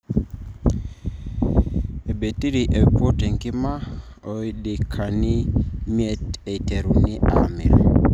Obetiri oiput enkima ldaikani miet eiteruni amir.